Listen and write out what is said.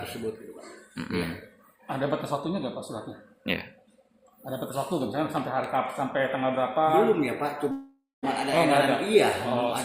tersebut gitu, Pak. Mm -hmm. ya. Ada batas waktunya nggak Pak suratnya? Iya. Yeah. Ada batas waktu nggak? Misalnya sampai hari sampai tanggal berapa? Belum ya Pak, cuma ada oh, ada. Iya. Oh, ada